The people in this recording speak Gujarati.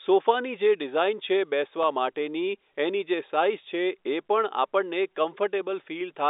સોફાની જે ડીઝાઇન છે બેસવા માટેની એની જે સાઇઝ છે એ પણ આપણને કમ્ફોર્ટેબલ ફીલ